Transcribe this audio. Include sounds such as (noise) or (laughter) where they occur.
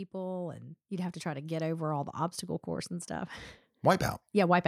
people and you'd have to try to get over all the obstacle course and stuff. Wipeout. (laughs) yeah, wipeout.